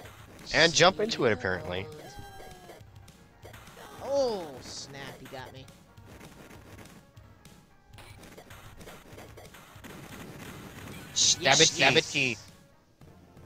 And jump into it, apparently. Snap, you got me. Stabity. yes.